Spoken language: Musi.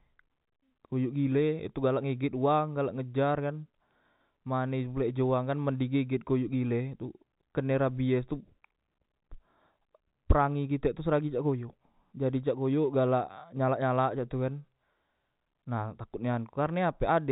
koyok gile itu galak ngeget wang galak ngejar kan mane pulek ji wang kan men di geget koyok gile tu kene rabies tu prangi kite tu sragi cak koyok jadi cak koyok galak nyalak nyalak cak tu kan nah takot nian ku kerne ape ade